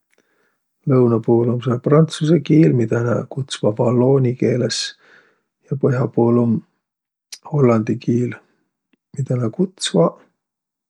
Lõunõ puul um sääl prantsusõ kiil, midä nä kutsvaq vallooni keeles ja põh'a puul um hollandi kiil, miä nä kutsvaq